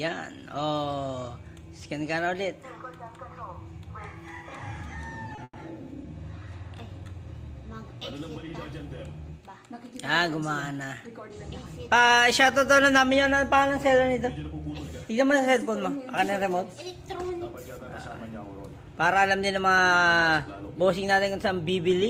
Ayan. Oh. Scan ka na ulit. Mag-exit ano Nakikita ah, gumana. Pa-shoutout daw na namin yan. Ano pa ng seller nito? Tignan mo sa cellphone mo. Aka ng remote. Para alam din ng mga bossing natin kung saan bibili.